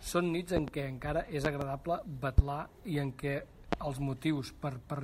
Són nits en què encara és agradable vetlar i en què els motius per a